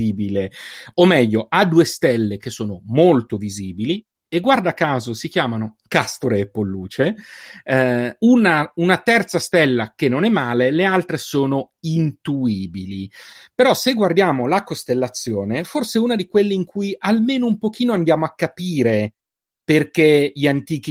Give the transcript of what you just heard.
visibile. O meglio, ha due stelle che sono molto visibili, e guarda caso si chiamano Castore e Polluce, eh, una, una, terza stella che non è male, le altre sono intuibili. Però se guardiamo la costellazione, forse è una di quelle in cui almeno un pochino andiamo a capire perché gli antichi